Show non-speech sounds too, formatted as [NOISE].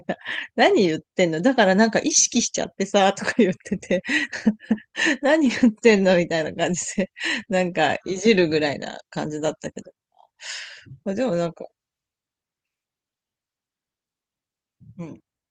な。何言ってんのだからなんか意識しちゃってさ、とか言ってて。何言ってんの [LAUGHS] みたいな感じで、なんか、いじるぐらいな感じだったけど。でもなんか、うん、